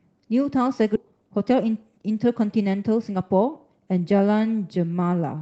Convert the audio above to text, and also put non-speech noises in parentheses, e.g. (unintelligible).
New Town Secondary Hotel (unintelligible) InterContinental Singapore and Jalan Gemala